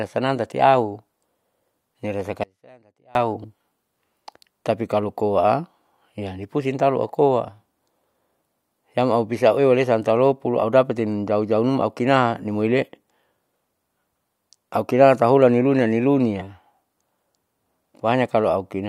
rasa sanang tati aurasa kasi au, tapi kalo koa iyalipusing talookoa siam aupisa ewalesa taulopu audapatin taujaunuma aukinaan nimuile. aukinaan tahulanilunianilunia po hanya kalo aukina